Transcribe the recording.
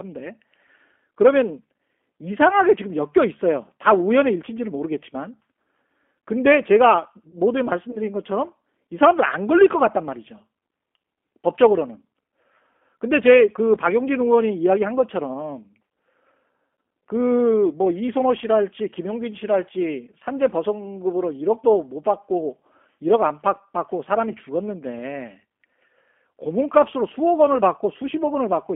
33대. 그러면 이상하게 지금 엮여 있어요. 다 우연의 일치인지는 모르겠지만. 근데 제가 모두에 말씀드린 것처럼 이 사람들 안 걸릴 것 같단 말이죠. 법적으로는. 근데 제 그 박용진 의원이 이야기한 것처럼 그 뭐 이선호 씨랄지 김용균 씨랄지 산재 버선급으로 1억도 못 받고 1억 안 받고 사람이 죽었는데 고문값으로 수억 원을 받고 수십억 원을 받고